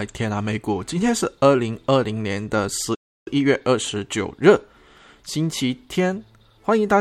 天然美股。今天是二零二零年的十一月二十九日，星期天。欢迎大